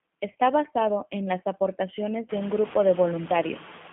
está basado en las aportaciones de un grupo de voluntarios.